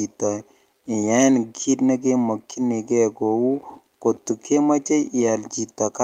chito iyaen kit nekemokyini gee kou kotokemoche ial chito